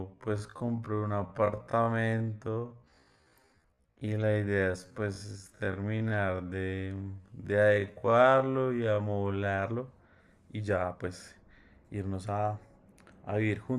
pues compré un apartamento y la idea es pues es terminar de, de adecuarlo y amoblarlo y ya pues irnos a, a vivir